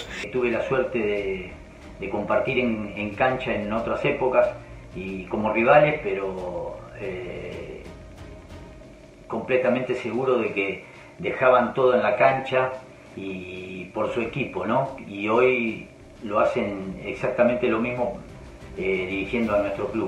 Tuve la suerte de de compartir en, cancha en otras épocas y como rivales, pero eh, completamente seguro de que dejaban todo en la cancha y por su equipo, ¿no? Y hoy lo hacen exactamente lo mismo eh, dirigiendo a nuestro club.